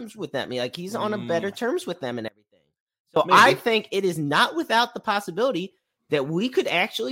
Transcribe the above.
with them. Like he's mm. on a better mm. terms with them and So Maybe. I think it is not without the possibility that we could actually